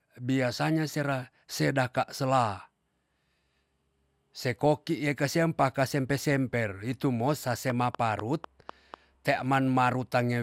biasanya sera sedaka sela. se koki ye kasian pakasempe semper itumo se maparut tea man maruten nge